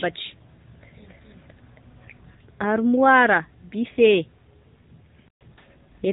armoara, buffet,